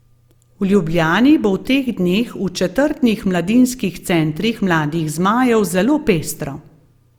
V Ljubljani bo v teh dneh v četrtnih mladinskih centrih Mladih zmajev zelo pestro.